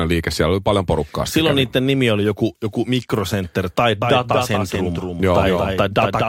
liike, siellä oli paljon porukkaa. Silloin kävi. niiden nimi oli joku, joku mikrocenter tai datacentrum tai, tai